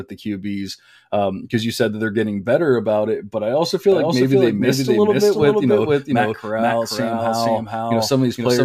the QBs? Because um, you said that they're getting better about it, but I also feel like maybe they missed a little bit with you know Matt Corral, Sam Howell, you know some of these players